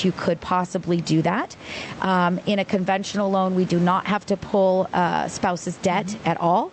you could possibly do that. Um, in a conventional loan, we do not have to pull uh, spouse's debt mm-hmm. at all.